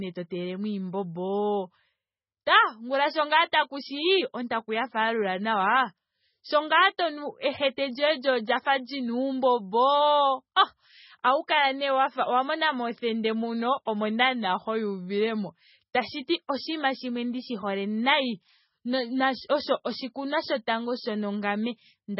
nee to teyele mo iimbombo. tah ongula ngaa sho taku shi ontaku yafa ya lula nawa sho ngaa to nu ehete lyoye lyo olya lina uumbombo oh ohawu kala nee wafa. owa mona moothende muno. omo naana ho yi uvile mo. Tashiti oshinima shimwe ndishi hole nayi.(uninteligable)osho oshikunwa shotango shoka ngame